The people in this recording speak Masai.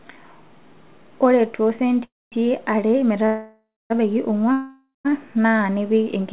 Ore too sentii are metabaiki onguan naa nipik